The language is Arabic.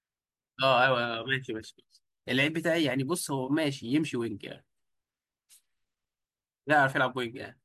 اه ايوه أيوة، ماشي ماشي اللعيب بتاعي يعني بص هو ماشي يمشي وينج يعني لا يعرف يلعب وينج يعني